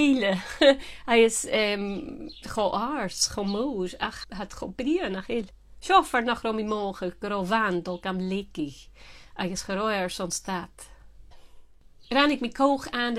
chéile a is cho ás go mór ach het go brían nach heel, Seofar nach rom í mócha go bhdal gam léici agus goróir san staat. Ranik mi koch aan de